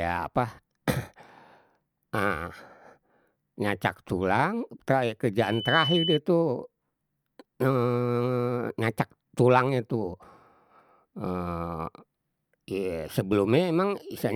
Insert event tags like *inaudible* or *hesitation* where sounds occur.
apa *noise* *hesitation* nyacak tulang ntar kerjaan terakhir deh tu *hesitation* nyacak tulangnye tu. *hesitation* ye sebelumnye emang istilahnye